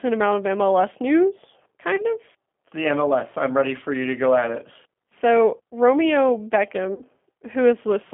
amount of MLS news, kind of. the MLS. I'm ready for you to go at it. So, Romeo Beckham, who is the